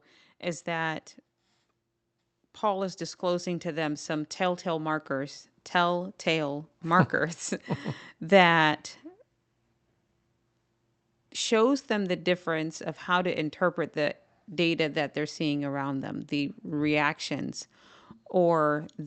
is that Paul is disclosing to them some telltale markers, telltale markers that shows them the difference of how to interpret the data that they're seeing around them, the reactions or